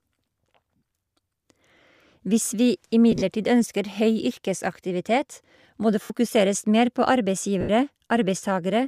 Hvis vi imidlertid ønsker høy yrkesaktivitet, må det fokuseres mer på arbeidsgivere, arbeidstagere